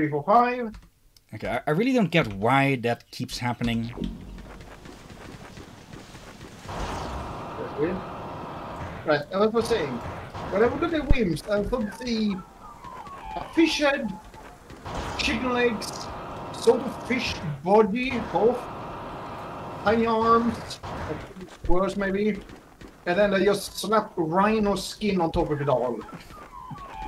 Three, four, five. Okay, I, really don't get why that keeps happening. Right, as I was saying, when I look at the whims, I thought the fish head, chicken legs, sort of fish body, both tiny arms, worse maybe, and then they just slap rhino skin on top of it all.